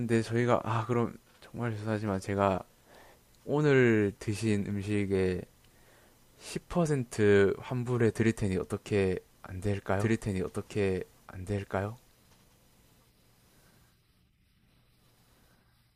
한데 저희가 아 그럼 정말 죄송하지만 제가 오늘 드신 음식에 10% 환불해 드릴 테니 어떻게 안 될까요?